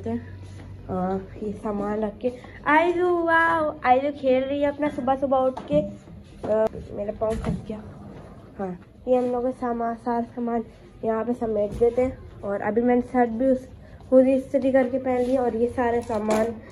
हैं आ, ये सामान रख के आयलू वाह आयलू खेल रही है अपना सुबह सुबह उठ के आ, मेरा पाँव थक गया हाँ ये हम लोग सामान सारा सामान यहाँ पे समेट देते हैं और अभी मैंने शर्ट भी उस खुद स्त्री करके पहन लिया और ये सारे सामान